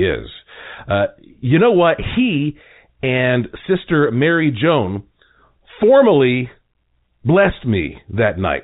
is. Uh, you know what? He and sister Mary Joan formally blessed me that night,